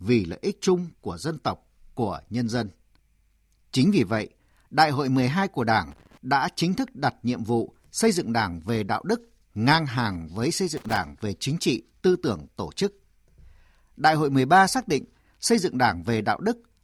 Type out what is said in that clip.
vì lợi ích chung của dân tộc, của nhân dân. Chính vì vậy, Đại hội 12 của Đảng đã chính thức đặt nhiệm vụ xây dựng Đảng về đạo đức ngang hàng với xây dựng Đảng về chính trị, tư tưởng, tổ chức. Đại hội 13 xác định xây dựng Đảng về đạo đức